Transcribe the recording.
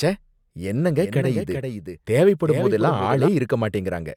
ச்சே! என்னங்க கடை இது? தேவைப்படும்போதெல்லாம் ஆளே இருக்கமாட்டேங்கறாங்க.